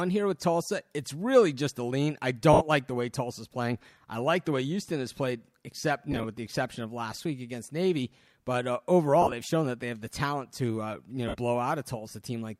here with Tulsa. It's really just a lean. I don't like the way Tulsa's playing. I like the way Houston has played, except you know, with the exception of last week against Navy. But uh, overall, they've shown that they have the talent to uh, you know blow out a Tulsa team like